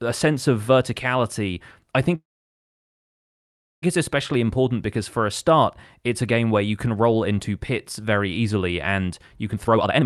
a sense of verticality I think it's especially important because, for a start, it's a game where you can roll into pits very easily and you can throw other enemies